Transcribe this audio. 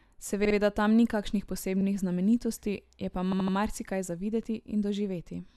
Seveda tam ni kakšnih posebnih znamenitosti, je pa marsikaj za videti in doživeti.